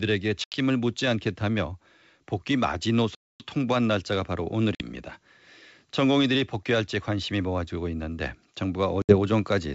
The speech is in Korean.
책임을 묻지 않겠다며 복귀 마지노선으로 통보한 날짜가 바로 오늘입니다. 전공의들이 복귀할지 관심이 모아지고 있는데 정부가 어제 오전까지